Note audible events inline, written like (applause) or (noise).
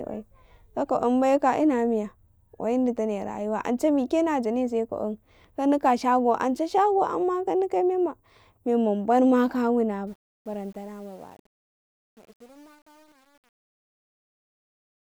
ka ka kwayin baiye ka ina miya kwayin ditane (unintelligible) ance mike na jane se ka kwayin kaduka (unintelligible) ance (unintelligible) ayanma kadukaye mema hbaɗ ma ka wuna bai baran tare ma badu ma hbad ma k- ma wuna bai7 balantana ma baɗu